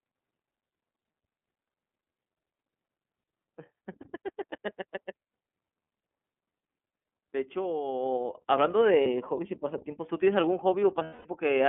De hecho, hablando de hobbies y pasatiempos, ¿tú tienes algún hobby o pasatiempo que